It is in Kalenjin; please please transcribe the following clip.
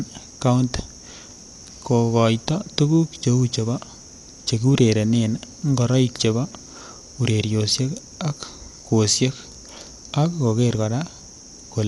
kounti kokoito tukuk cheu chebo chekiurerenen ingoroik chebo urerioshek ak kwoshek ak koker Koraa kole